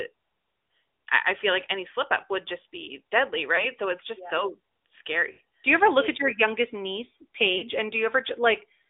i feel like any slip up would just be deadly right so it's just yeah. so scary do you ever look at your youngest niece paige and do you ever like